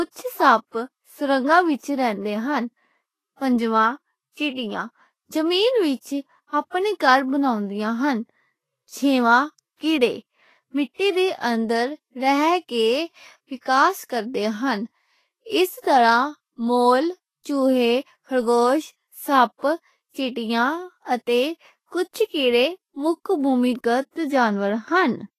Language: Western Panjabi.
ملدی ہن۔ وِکاس کال وچ وی ایہ کوٹھیاں تلے رہن نال انہاں نوں سکھی سہولت ملدی ہن۔